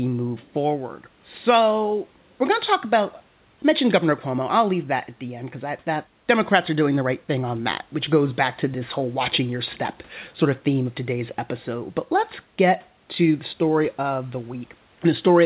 move forward. So we're going to talk about I mentioned Governor Cuomo. I'll leave that at the end because that, that Democrats are doing the right thing on that, which goes back to this whole watching your step sort of theme of today's episode. But let's get to the story of the week. And story